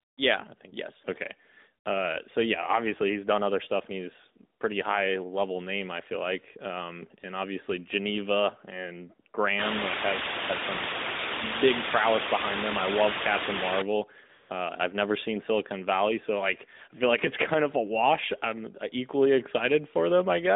yeah i think yes okay uh, so yeah obviously he's done other stuff and he's pretty high level name i feel like um, and obviously geneva and graham have have some big prowess behind them i love captain marvel uh, I've never seen Silicon Valley, so like I feel like it's kind of a wash. I'm equally excited for them, I